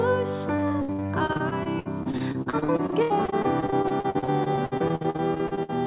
scared